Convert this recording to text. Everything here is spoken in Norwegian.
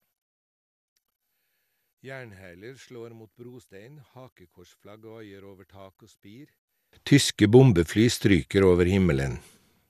Jernhæler slår mot brostein, hakekorsflagg vaier over tak og spir, tyske bombefly stryker over himmelen.